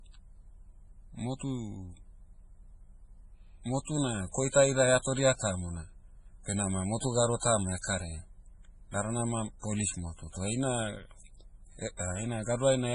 motu, motu na koita ida eatodia tamona, benama motu gado tama karaia. Ladana ma polis motu toh heina, he- heina gadoai